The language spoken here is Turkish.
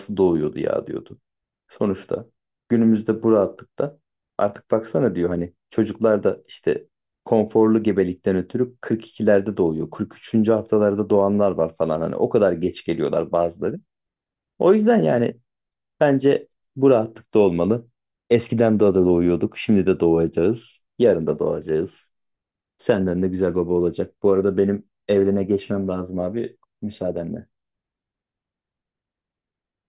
nasıl doğuyordu ya diyordu. Sonuçta günümüzde bu rahatlıkta artık baksana diyor hani çocuklar da işte konforlu gebelikten ötürü 42'lerde doğuyor. 43. haftalarda doğanlar var falan hani o kadar geç geliyorlar bazıları. O yüzden yani bence bu rahatlıkta olmalı. Eskiden doğada doğuyorduk, şimdi de doğacağız, yarın da doğacağız. Senden de güzel baba olacak. Bu arada benim evrene geçmem lazım abi müsaadenle.